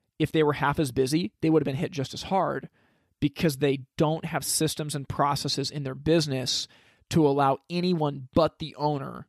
if they were half as busy, they would have been hit just as hard because they don't have systems and processes in their business to allow anyone but the owner